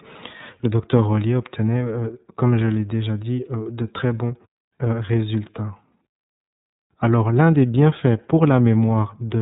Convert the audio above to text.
Le docteur Rollier obtenait, euh, comme je l'ai déjà dit, euh, de très bons euh, résultats. Alors l'un des bienfaits pour la mémoire de